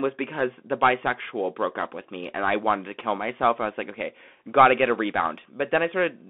was because the bisexual broke up with me and I wanted to kill myself. I was like, okay, gotta get a rebound. But then I started